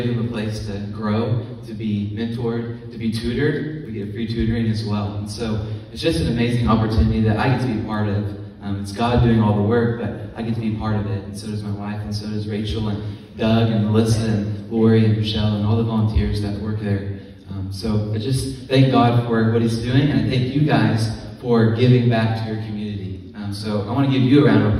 them a place to grow, to be mentored, to be tutored, we get free tutoring as well. And so it's just an amazing opportunity that I get to be part of. Um, it's God doing all the work, but I get to be part of it. And so does my wife, and so does Rachel, and Doug, and Melissa, and Lori, and Michelle, and all the volunteers that work there. Um, so I just thank God for what He's doing, and I thank you guys for giving back to your community. Um, so I want to give you a round of